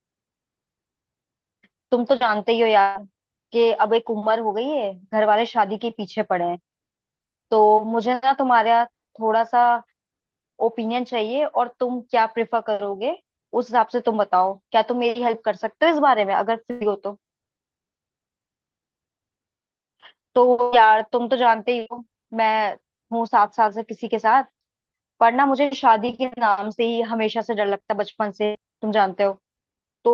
तुम तो जानते ही हो यार कि अब एक उम्र हो गई है घर वाले शादी के पीछे पड़े हैं तो मुझे ना तुम्हारा थोड़ा सा ओपिनियन चाहिए और तुम क्या प्रेफर करोगे उस हिसाब से तुम बताओ क्या तुम मेरी हेल्प कर सकते हो इस बारे में अगर फ्री हो तो तो यार तुम तो जानते ही हो मैं हूँ सात साल से किसी के साथ पर ना मुझे शादी के नाम से ही हमेशा से डर लगता है बचपन से तुम जानते हो तो